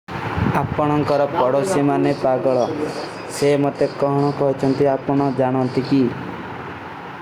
ଆପନୋଂ କରୋ ପଡୋ ସେମାନେ ପାଗଡୋ। ସେମତେ କହାନୋଂ କୋଈ ଚଂତି ଆପନୋଂ ଜାନୋଂତୀ କୀ।